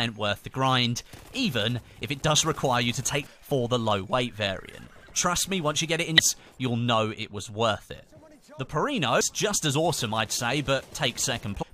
worth the grind, even if it does require you to take for the low weight variant. Trust me, once you get it in hands, you'll know it was worth it. The Perino just as awesome, I'd say, but takes second